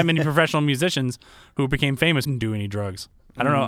many professional musicians who became famous didn't do any drugs. I don't mm. know.